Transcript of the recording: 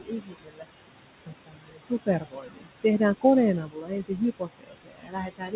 ihmiselle tota noin, niin supervoimia. Tehdään koneen avulla ensin hypoteeseja ja lähdetään ihminen